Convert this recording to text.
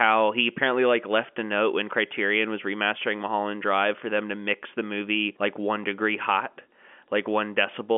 how he apparently like left a note when Criterion was remastering Mulholland Drive for them to mix the movie like one degree hot, like one decibel